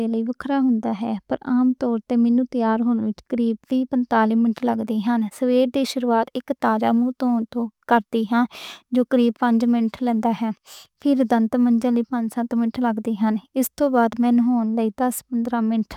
لئی وکھرا ہوندا ہے۔ پر عام طور تے مینوں تیار ہون لئی دس پندرہ منٹ لگدے ہن۔ شروعات شاور نال کردے ہاں۔ تقریباً پنج منٹ دنت منجن لئی لگدے ہن۔ اِس توں بعد مینوں نہاؤن لئی دس پندرہ منٹ